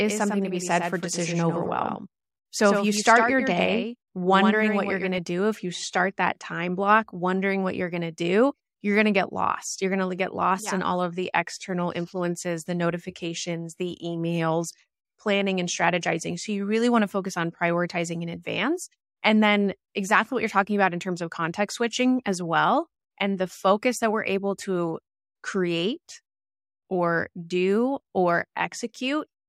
is something to be said for decision overwhelm. So if you start your day wondering what you're going to do, if you start that time block wondering what you're going to do, you're going to get lost. You're going to get lost yeah. in all of the external influences, the notifications, the emails, planning and strategizing. So you really want to focus on prioritizing in advance and then exactly what you're talking about in terms of context switching as well, and the focus that we're able to create or do or execute